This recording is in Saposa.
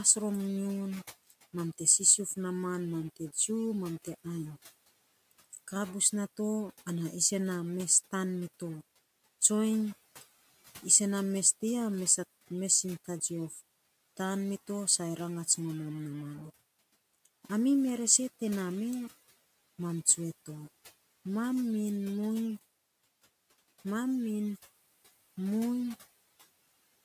rom nyium mam te sisiuf na mam mam te tsu mam te ainy. Kaa bus nato, anaisen na mes taan mito tsoiny isen na mes tiya tsoiny mes iny tajiof, taan mito sainy rangats mamam ami me ri se te naa mee? Man tsue to, mam min muiny